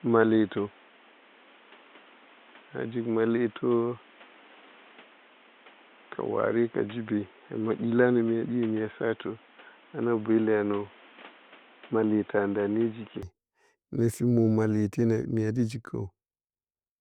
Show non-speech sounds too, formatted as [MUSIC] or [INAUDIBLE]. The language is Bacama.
maleritə na jik maleritə ka waare ka jibe ɗi la nə mya ɗiyə mya saa tɨ ana bwele anə maleritə anda hɨne jiki na [UNINTELLIGIBLE] mo malerite mya dɨ jikə